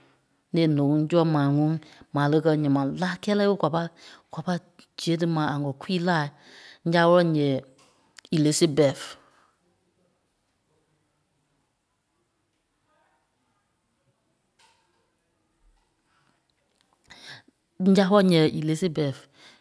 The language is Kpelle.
née nóŋ surɔŋ maa ŋuŋ marê kɛ́ nyɛɛi mai, láa kɛlɛ ɓe kwa pai kwa pai zee dí mai a ŋɔ kwii láa. Ǹya wɔlɔ nyɛɛi, Elizabeth. Ǹya wɔlɔ nyɛɛi Elizabeth,